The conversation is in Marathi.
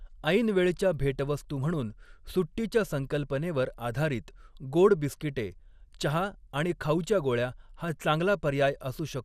ऐनवेळच्या भेटवस्तू म्हणून सुट्टीच्या संकल्पनेवर आधारित गोड बिस्किटे, चहा आणि खाऊच्या गोळ्या हा चांगला पर्याय असू